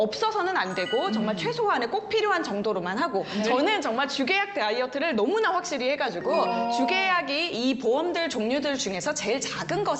없어서는 안 되고 정말 음. 최소한의 꼭 필요한 정도로만 하고 네. 저는 정말 주계약 다이어트를 너무나 확실히 해가지고 주계약이 이 보험들 종류들 중에서 제일 작은